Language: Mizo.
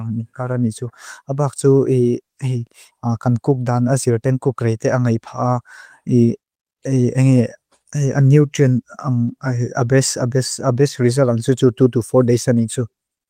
to four days ani tsu.